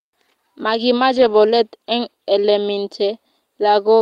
Makimache polet en elemiten lakoka